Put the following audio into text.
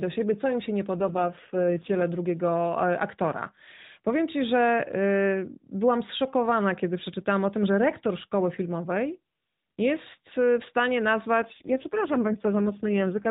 do siebie, co im się nie podoba w e, ciele drugiego e, aktora. Powiem ci, że byłam zszokowana, kiedy przeczytałam o tym, że rektor szkoły filmowej jest w stanie nazwać, ja przepraszam Państwa za mocny język,